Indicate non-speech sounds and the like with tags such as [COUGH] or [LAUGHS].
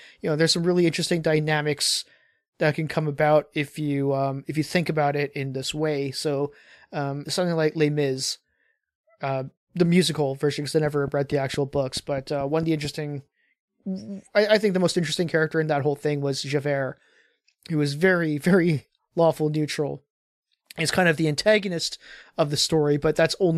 you know, there's some really interesting dynamics that can come about if you um, if you think about it in this way. So um, something like Les Mis, uh, the musical version, because I never read the actual books, but uh, one of the interesting I, I, think the most interesting character in that whole thing was Javert, who was very, very [LAUGHS] lawful neutral. He's kind of the antagonist of the story, but that's only